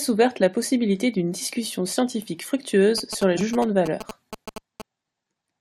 ouverte la possibilité d'une discussion scientifique fructueuse sur jugements de valeur.